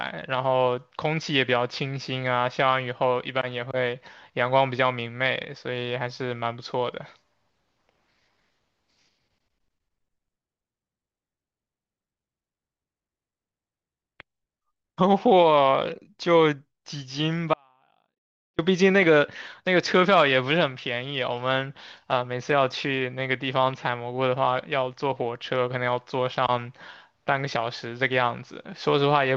来，然后空气也比较清新啊，下完雨后一般也会阳光比较明媚，所以还是蛮不错的。囤货就几斤就毕竟那个那个车票也不是很便宜，我们啊、呃每次要去那个地方采蘑菇的话，要坐火车，可能要坐上半个小时这个样子。说实话也